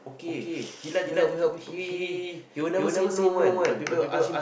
okay he like to help people he he would never say no one when people